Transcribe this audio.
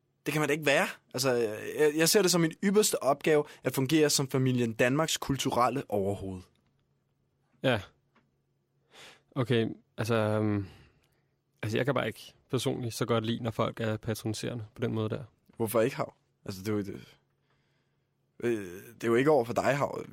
Det kan man da ikke være. Altså, jeg, jeg ser det som min ypperste opgave at fungere som familien Danmarks kulturelle overhoved. Ja. Okay, altså... Øh, altså, jeg kan bare ikke personligt så godt lide, når folk er patroniserende på den måde der. Hvorfor ikke, Hav? Altså, det er jo, det, øh, det er jo ikke over for dig, Hav.